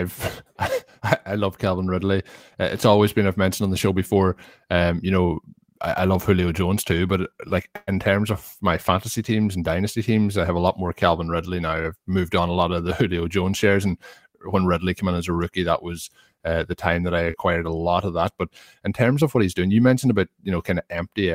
have I love Calvin Ridley. Uh, it's always been I've mentioned on the show before. Um, you know, I, I, love Julio Jones too, but like in terms of my fantasy teams and dynasty teams, I have a lot more Calvin Ridley now. I've moved on a lot of the Julio Jones shares, and when Ridley came in as a rookie, that was uh, the time that I acquired a lot of that. But in terms of what he's doing, you mentioned about you know kind of empty